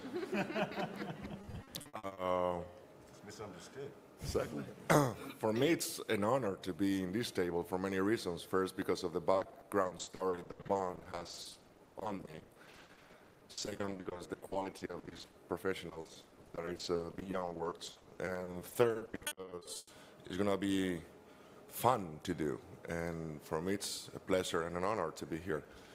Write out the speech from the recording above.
Uh, misunderstood. Exactly. For me, it's an honor to be in this table for many reasons. First, because of the background story that Bond has on me. Second, because the quality of these professionals, that it's uh, beyond words. And third, because it's going to be fun to do. And for me, it's a pleasure and an honor to be here.